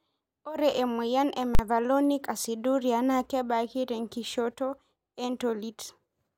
Ore emeoyian e mevalonic acidurial na keebaki tenkishoto entolit.